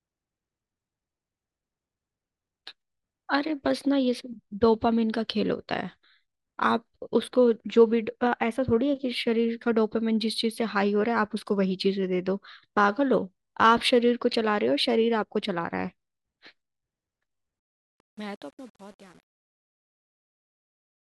अरे बस ना ये सब डोपामिन का खेल होता है आप उसको जो भी ड- अ, ऐसा थोड़ी है कि शरीर का डोपामिन जिस चीज से हाई हो रहा है आप उसको वही चीजें दे दो पागल हो आप शरीर को चला रहे हो शरीर आपको चला रहा है मैं तो अपना बहुत ध्यान रखती हूँ सिर्फ घर का खाती हूँ